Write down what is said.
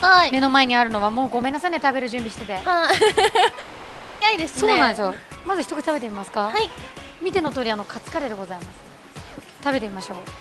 たい目の前にあるのはもうごめんなさいね食べる準備してて、はあ、早いですねそうなんですよまず一口食べてみますかはい見ての通りあのカツカレーでございます食べてみましょう